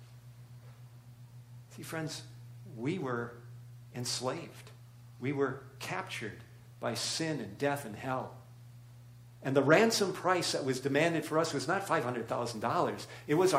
See, friends, we were enslaved, we were captured by sin and death and hell. And the ransom price that was demanded for us was not $500,000, it was